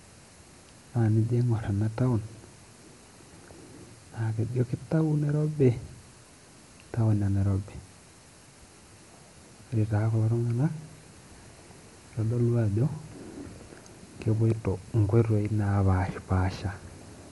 Ore enijo aingur ena taon naa ijo taon e Nairobi. Ore taa kulo tung'anak naa itodolu ajo keppito inkoitoi napaasha